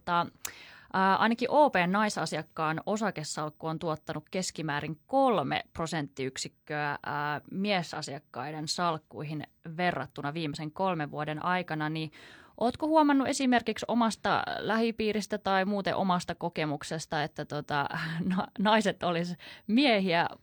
tota, ää, ainakin OP naisasiakkaan osakesalkku on tuottanut keskimäärin kolme prosenttiyksikköä ää, miesasiakkaiden salkkuihin verrattuna viimeisen kolmen vuoden aikana, niin Oletko huomannut esimerkiksi omasta lähipiiristä tai muuten omasta kokemuksesta, että tota, naiset olisivat miehiä